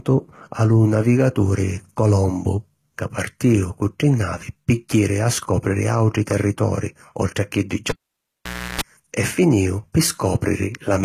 a lu navigaturi Colombu ca partìu cu tri navi pi jiri a scòpriri àutri territori oltri a chiddi già e finìu pi scòpriri